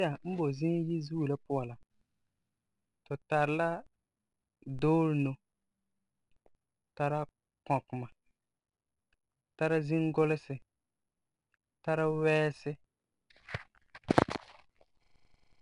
n boi zim yizuo la puan la, tu tari la dooleno, tara kɔkema, tara zimgulesi, tara wɛɛsi.